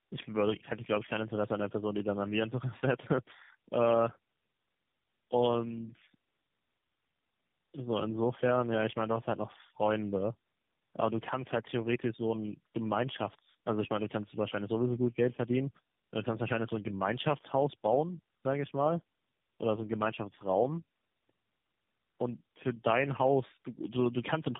ich würde, hätte glaube ich kein Interesse an der Person, die dann an mir Interesse hätte. Äh, und So, insofern, ja, ich meine, du hast halt noch Freunde. Aber du kannst halt theoretisch so ein Gemeinschafts-, also ich meine, du kannst wahrscheinlich sowieso gut Geld verdienen. Du kannst wahrscheinlich so ein Gemeinschaftshaus bauen, sage ich mal. Oder so ein Gemeinschaftsraum. Und für dein Haus, du, du, du kannst im